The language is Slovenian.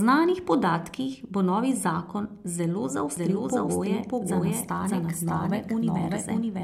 znanih podatkih bo novi zakon zelo zaostril pogoje za nastanek nove univerze.